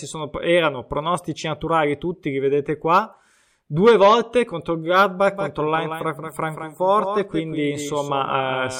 sono, erano pronostici naturali tutti, li vedete qua, due volte contro il Gladbach, contro il Fra- Francoforte, quindi insomma eh,